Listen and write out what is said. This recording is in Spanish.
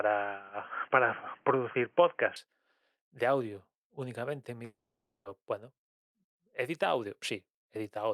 para, para producir podcast de audio únicamente en mi pero bueno, edita audio, sí, edita audio,